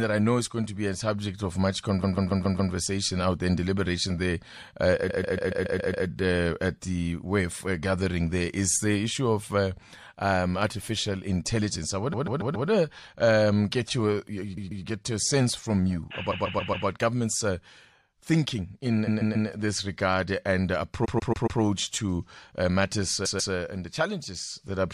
that I know is going to be a subject of much conversation out there and deliberation there at the at the WEF gathering. There is the issue of um, artificial intelligence. I want to um, get you a, get a sense from you about government's thinking in this regard and approach to uh, matters uh, and the challenges that are